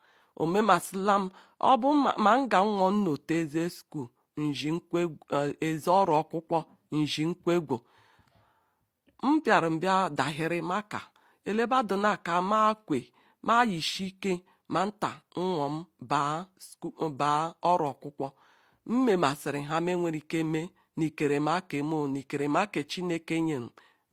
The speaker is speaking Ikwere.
memrsiri mburu nota oze nu oro kwukwo nziem kwegwu mbiarum bia dahiri elebedu neka ma kwe ma yizieke ma nta nworm baar oro okwukwo nmemasirim nla meweruke me bu nu ikere ma kam o ikerema ke chindke nyrumu